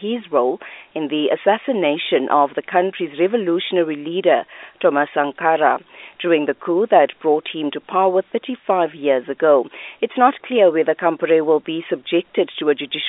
his role in the assassination of the country's revolutionary leader, Thomas Sankara, during the coup that brought him to power 35 years ago. It's not clear whether Compaoré will be subjected subjected to a judicial